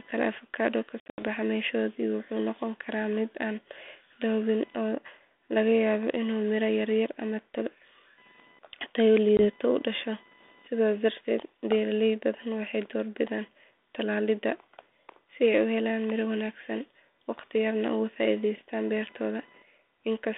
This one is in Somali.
kale avokado kasoo baxay meeshoodii wuxuu noqon karaa mid aan la hubo oo laga yaabo in miro yar ama tayo liidata uu dhasho. Sidaas darteed beeraley badan waxay door bidaan tallaalid si ay u helaan miro wanaagsan, waqti yarna uga faa’iideystaan beertooda. Inkastoo